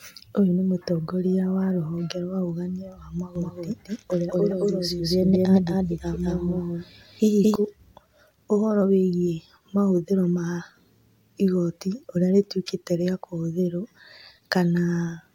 Ũyũ nĩ mũtongoria wa rũhonge rwa ũgania wa magoti, ũrĩa ũrorio ciũria nĩ andĩki a mohoro. Hihi ũhoro wĩigiĩ mahũthĩro ma igoti ũrĩa rĩtuĩkĩte rĩa kũhũthĩrwo, kana